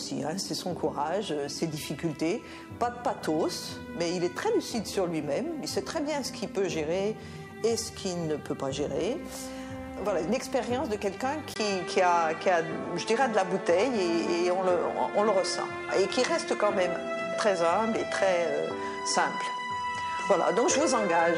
hein, c'est son courage, euh, ses difficultés. Pas de pathos, mais il est très lucide sur lui-même, il sait très bien ce qu'il peut gérer et ce qu'il ne peut pas gérer voilà, une expérience de quelqu'un qui, a, je dirais, de la bouteille et, on, le, ressent. Et qui reste quand même très humble et très euh, simple. Voilà, donc je vous engage